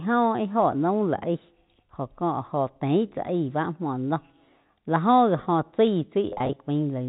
óh íh óho nual lá aíh jó có jo tein tsá aí báh múo noh láh óh gi óh chaí tsi íh aí laig,